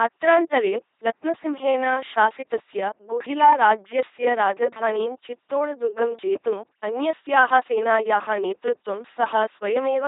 अत्रान्तरे, रत्नसिंहेन शासितस्य गुहिलाराज्यस्य राजधानीं चित्तोड् दुर्गं जेतुम् अन्यस्याः सेनायाः नेतृत्वं सः स्वयमेव